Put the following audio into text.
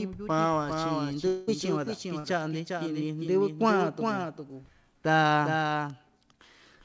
yutyi paan van chiꞌin ndɨvɨ kuichin van ta kichaꞌa‑ndi tyiꞌindi ndɨvɨ kuan tuku ta